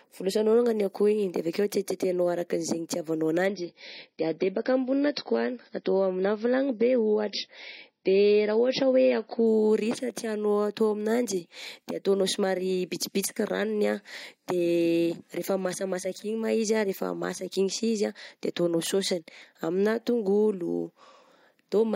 volosanao alongany akoa igny de avy akeo tetetehinao araka izegny hitiavanao ananjy, de adebaka ambonina tokoàgna, atao amigna vilany be ohatra, de raha ohatra hoe akoho ritra tianao atao aminanjy de ataonao somary bitsibitsika ragnony ah, de rehefa masamasaka igny ma izy ah, rehefa masaka igny sy izy ah, de ataonao sôsiny, amigna tongolo,